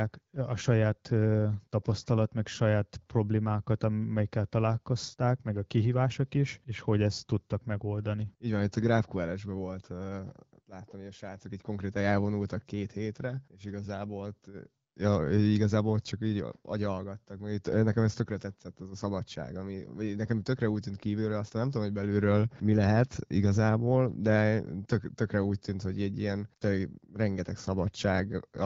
a saját tapasztalat, meg saját problémákat, amelyekkel találkozták, meg a kihívások is, és hogy ezt tudtak megoldani. Így van, itt a graphql volt, láttam, hogy a srácok így konkrétan elvonultak két hétre, és igazából ott ja, igazából csak így agyalgattak. Meg itt, nekem ez tökre tetszett, az a szabadság, ami nekem tökre úgy tűnt kívülről, aztán nem tudom, hogy belülről mi lehet igazából, de tök, tökre úgy tűnt, hogy egy ilyen rengeteg szabadság,